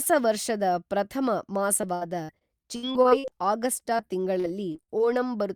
ಹೊಸ ವರ್ಷದ ಪ್ರಥಮ ಮಾಸವಾದ ಚಿಂಗೊಯ್ ಆಗಸ್ಟ ತಿಂಗಳಲ್ಲಿ ಓಣಂ